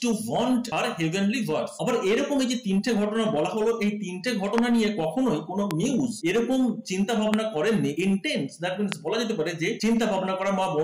two want her heavenly verse আবার এরকম এই যে তিনটে ঘটনা বলা হলো এই তিনটে ঘটনা নিয়ে কখনোই কোনো নিউজ এরকম চিন্তা ভাবনা করেননি ইন্টেন্স দ্যাট মিনস বলা যেতে পারে যে চিন্তা ভাবনা করা বা